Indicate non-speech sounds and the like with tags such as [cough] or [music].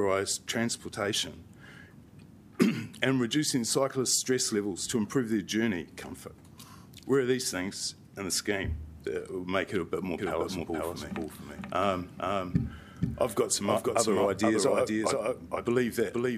motorised transportation. [clears throat] and reducing cyclists' stress levels to improve their journey comfort. Where are these things in the scheme that will make it a bit more palatable for me? Um, I've got some other ideas. I, I believe that